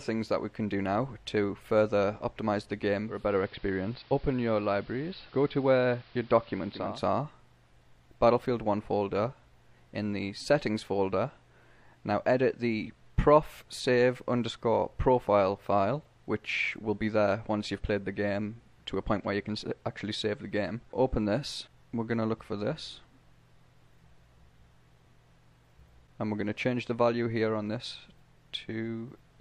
things that we can do now to further optimize the game for a better experience. Open your libraries, go to where your documents are, Battlefield 1 folder, in the settings folder, now edit the prof save underscore profile file which will be there once you've played the game to a point where you can actually save the game. Open this, we're going to look for this. And we're going to change the value here on this to